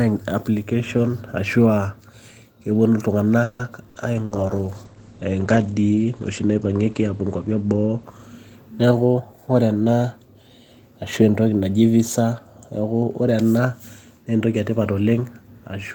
naa application ashua kepuonu iltung'anak aing'oru inkadii noshi naipang'ieki aapuo nkuapi eboo. Neeku ore ena ashua entoki naji Visa neeku ore ena naa entoki etipat oleng' ashua